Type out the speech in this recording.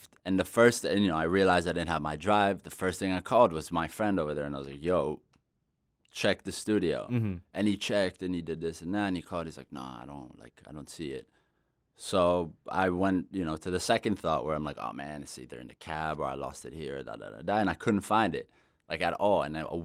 And the first, and, you know, I realized I didn't have my drive. The first thing I called was my friend over there, and I was like, "Yo, check the studio." Mm-hmm. And he checked, and he did this and that, and he called. He's like, "Nah, I don't like, I don't see it." So I went, you know, to the second thought where I'm like, "Oh man, it's either in the cab or I lost it here." Da da da da, and I couldn't find it, like at all. And a